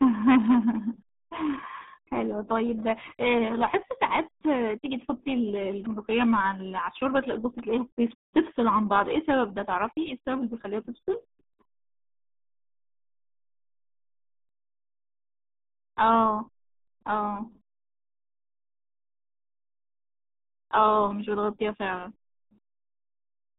حلو طيب آه، لاحظت ساعات آه، تيجي تحطي ال- الملوخية مع ال- على الشوربة تلاقي بصي تلاقيها بتف- تفصل عن بعض ايه السبب ده تعرفي ايه السبب اللي بيخليها تفصل اه اه اه مش بتغطيها فعلا